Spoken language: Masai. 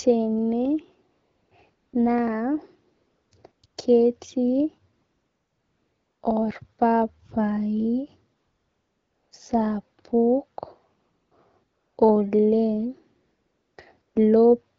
tene naa ketii orpapai sapuk oleng. Lopir